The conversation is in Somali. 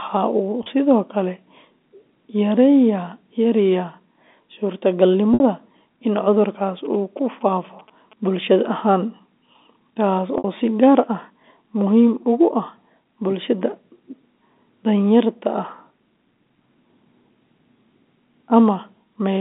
waxa uu sidoo kale yareeyaa suurtagalnimada in cudurkaas uu ku faafo bulsho ahaan, taas oo si gaar ah muhiim ugu ah bulshada danyarta ah ama